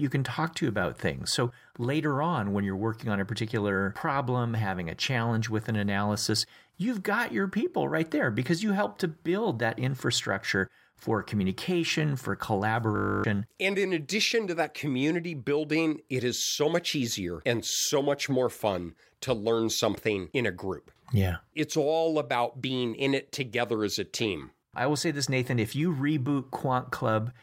you can talk to about things. So later on, when you're working on a particular problem, having a challenge with an analysis, you've got your people right there because you helped to build that infrastructure for communication, for collaboration. And in addition to that community building, it is so much easier and so much more fun to learn something in a group. Yeah. It's all about being in it together as a team. I will say this, Nathan if you reboot Quant Club,